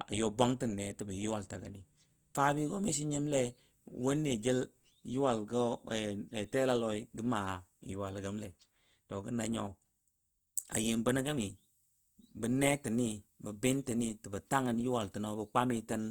yo bwantənne jəbɔ yʊwal təgəni mishi nyimle wanne jəl telalɔngɔ gə maa yuwalɔ gəmlei to gə nanyo bə netən ni bə bɨntɨn tebe ta gən yuwal tənɔ bə kwami tin